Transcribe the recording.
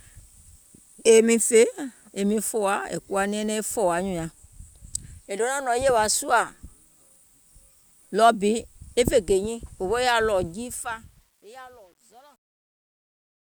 eiŋ miŋ fè, eiŋ miŋ fòwȧ, è kuwa nɛɛnɛŋ e fòwȧ nyùùŋ nyaŋ, è donȧŋ nɔ̀ŋ yèwȧ sùȧ ɗɔɔ bi e fè gè nyiiŋ, òfoo è yaȧ ɗɔ̀ɔ̀ jii fàa, ke ɗɔ̀ɔ̀ zɔlɔ̀, è donȧŋ nɔ̀ŋ gèèyè